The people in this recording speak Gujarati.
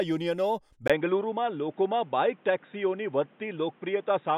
યુનિયનો બેંગલુરુમાં લોકોમાં બાઇક ટેક્સીઓની વધતી લોકપ્રિયતા